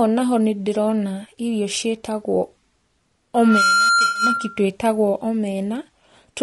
ona ho nĩndĩrona irio ciĩtagwo omena, tũthamaki twĩtagwo omena,